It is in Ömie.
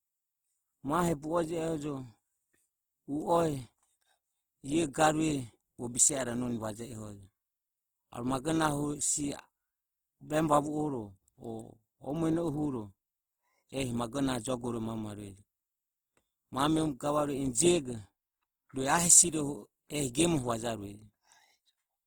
mahe bu o je e hojo u oe bu o je e hojo ie garue bogo bisemu vaje e hojo. E magonahe o o mueno o huro ehi magonahoho jogore mamiromo eni jego. A hesi ro huro mu gemoho vajarueje